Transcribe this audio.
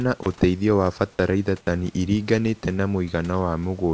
ũteithio wa bataraitha tani iringanĩte na mũigana wa mũgunda